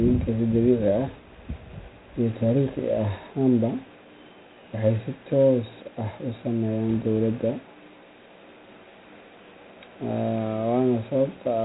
si dabiici ah iyo taariikhi ahaanba waxay si toos ah u saameeyaan dowladda, waana sababta